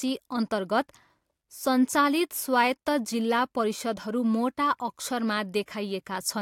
अनुसूचीअन्तर्गत सञ्चालित स्वायत्त जिल्ला परिषदहरू मोटा अक्षरमा देखाइएका छन्।